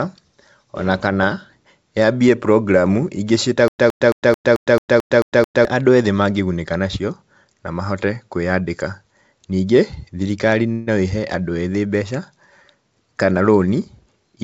ona kana yambie cs] program ingĩ ciĩtagwo andũ ethĩ mangĩgunĩka nacio, na mahote kwĩyandĩka. Ningĩ thirikari no ĩhe andũ ethĩ mbeca, kana rũni,